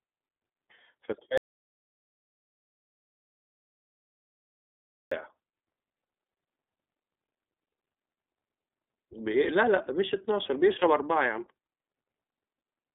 فتخيل ساعه بي... لا لا مش 12 بيشرب اربعه يا عم